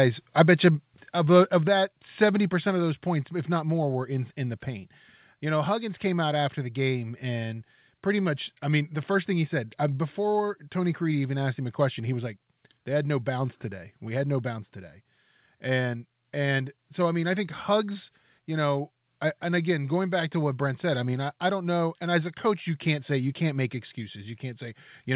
guys I bet you of a, of that seventy percent of those points, if not more, were in in the paint. You know, Huggins came out after the game and pretty much. I mean, the first thing he said uh, before Tony Caridi even asked him a question, he was like, "They had no bounce today. We had no bounce today," and and so I mean, I think Hugs, you know. I, and again, going back to what Brent said, I mean, I, I don't know. And as a coach, you can't say, you can't make excuses. You can't say, you